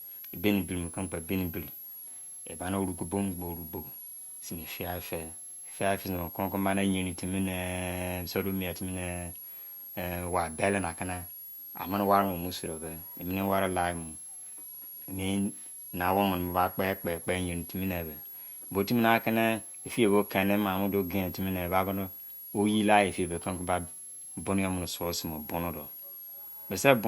E bani wuru ki boum kpo, wuru bou sin ne e fiyaifi. E fiyai fi sin ne, o ko kon mani yerin timi ne, bisi yo duo mien timi ne, e wa beli na ki ni a mini wari mini o mu sin do be, imini mu wari la e mo, emo eni awou mimi, ba kpe-kpe-kpe yerin timi ni be. Bo mu timi aki ifiye bo kemi, maamo duo gein timi ne e babo do oyi la yi ifiye be, kimi kpo ba bunu yo mini suo sin do. Bunu do. Bisi